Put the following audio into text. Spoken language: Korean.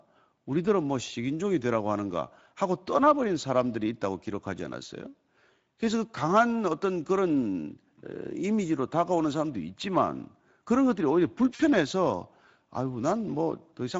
우리들은 뭐 식인종이 되라고 하는가 하고 떠나버린 사람들이 있다고 기록하지 않았어요. 그래서 그 강한 어떤 그런 이미지로 다가오는 사람도 있지만 그런 것들이 오히려 불편해서 아이고 난 뭐 더 이상